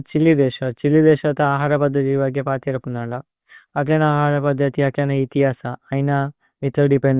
ഛ്ഹില്ലി ദേശ ഛ്ഹില്ലി ദേശ ത അഹര। പദ്ധതി വഗേ പതേര പുനദ അക്ലേന അഹര। പദ്ധതി അക്ലേന ഇതിഅസ ഐന മിത്ല